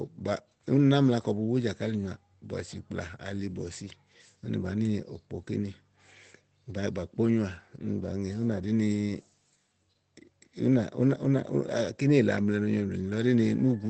úni ná mla kɔ bu wú jàkálì nyoàà bɔ̀sìkplà alibɔ̀sì úni bàá ni òkpo kínì blɛ̀ɛ bà kpó nyoà úni bàá ŋe ú nà ɖi ni ú nà ú nà kíni èle amlɛ no nyo blù nìlɔ ɖi ni núùgúnú,